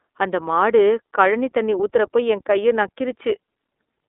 அந்த மாடு கழனி ஊத்தறப்ப என் கைய்ய நக்கிருச்சு.